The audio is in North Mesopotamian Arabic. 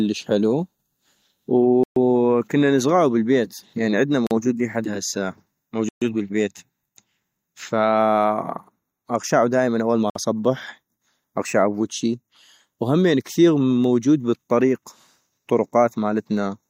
كلش حلو - وكنا نزغعو بالبيت ، يعني عدنا موجود لي حد هسه موجود بالبيت - فاغشعو دائما أول ما أصبح اغشعو بوجي - وهمين كثيغ موجود بالطريق، الطرقات مالتنا،